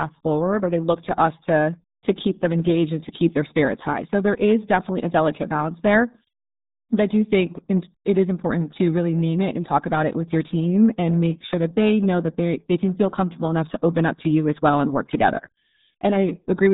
path forward, or they look to us to to keep them engaged and to keep their spirits high. So there is definitely a delicate balance there. But I do think it is important to really name it and talk about it with your team and make sure that they know that they they can feel comfortable enough to open up to you as well and work together. And I agree